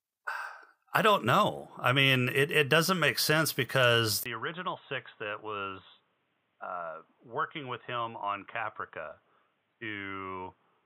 I don't know. I mean, it, it doesn't make sense because the original six that was uh, working with him on Caprica to